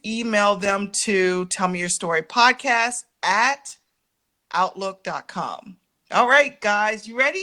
email them to tell me your story podcast at outlook.com. All right, guys, you ready?